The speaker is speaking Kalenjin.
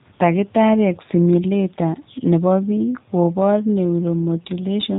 takitariek stimulator nepo pii kopor neuromodulation